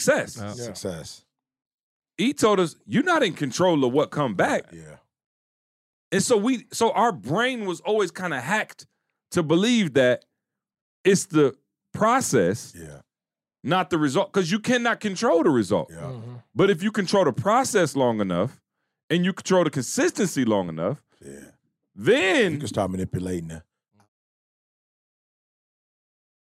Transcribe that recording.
success. Success he told us you're not in control of what come back. Yeah. And so we so our brain was always kind of hacked to believe that it's the process, yeah, not the result. Because you cannot control the result. Yeah. Mm-hmm. But if you control the process long enough and you control the consistency long enough, yeah, then you can start manipulating the outcomes, mm mm-hmm. bro. You, you see what I'm saying? Yeah. But most